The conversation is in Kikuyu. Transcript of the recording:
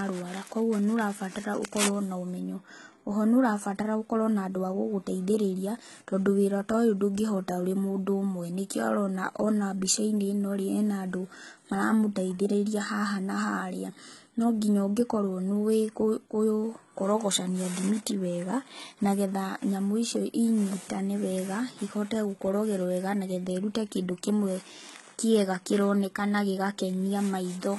marũara kwoguo nĩ ũrabatara ũkorwo na ũmenyo. Oho nĩũrabatara ũkorwo na andũ a gũgũteithĩrĩria, tondũ wĩra ta ũyũ ndũngĩhota wĩ mũndũ ũmwe. Nĩkĩo ũrona ona mbica-inĩ ĩno-rĩ, ĩna andũ maramũteithĩrĩria haha na harĩa. No nginya ũngĩkorwo nĩ ũĩ gũ gũ gũkorogocania thimiti wega, nagetha nyamũ icio inyitane wega, ihote gũkorogwo wega, nagetha irute kĩndũ kĩmwe kĩega kĩroneka na gĩgakenia maitho.